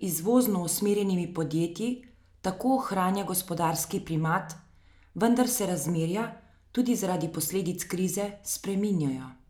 izvozno usmerjenimi podjetji tako ohranja gospodarski primat, vendar se razmerja, tudi zaradi posledic krize, spreminjajo.